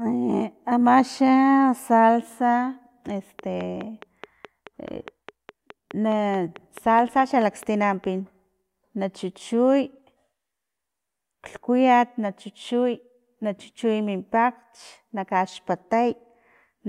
amaxa salsa "este" na salsa xa lakstina pin na chuchuy, klhkuyat na chuchuy, na chuchuy min pakglhch na kaxpatay